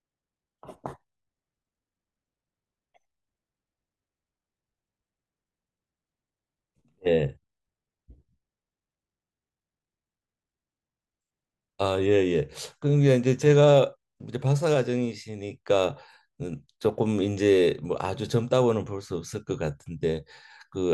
예. 아, 예, 예. 그러니까 이제 제가 이제 박사과정이시니까 조금 이제 뭐 아주 젊다고는 볼 수 없을 것 같은데 그